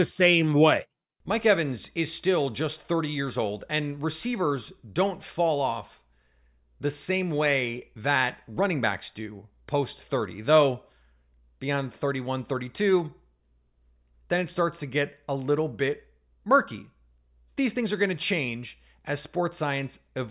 same way. Mike Evans is still just 30 years old, and receivers don't fall off the same way that running backs do post 30, though beyond 31, 32, then it starts to get a little bit murky. These things are going to change as sports science